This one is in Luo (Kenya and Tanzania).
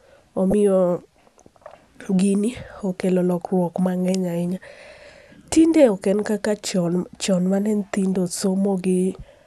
omiyo gini okelo lokruok mang'eny ahinya. Tinde ok en kaka chon mane nyithindo somo gi